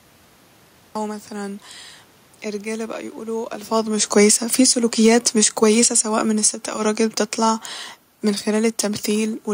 مثلا ، الرجالة بقو يقولو ألفاظ مش كويسة ، في سلوكيات مش كويسة من الست أو الراجل تطلع من خلال التمثيل و